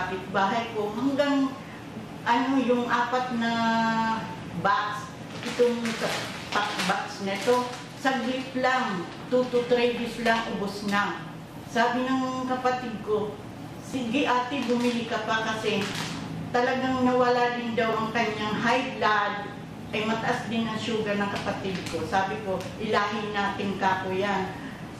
kapitbahay ko, hanggang ano yung apat na box, itong pack box na ito, saglit lang, 2 to 3 days lang, ubos na. Sabi ng kapatid ko, sige ate, bumili ka pa kasi talagang nawala din daw ang kanyang high blood, ay mataas din ang sugar ng kapatid ko. Sabi ko, ilahin natin kako yan